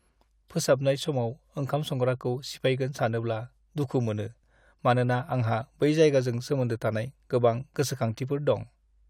फोसाबनाय समाव ओंखाम संग्राखौ सिफायगोन सानोब्ला दुखु मोनो मानोना आंहा बै जायगाजों सोमोन्दो थानाय गोबां गोसोखांथिफोर दं।